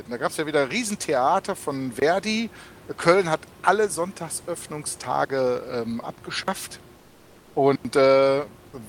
Da gab es ja wieder Riesentheater von Verdi. Köln hat alle Sonntagsöffnungstage ähm, abgeschafft. Und äh,